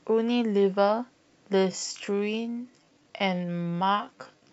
Unilever Listerine and Marc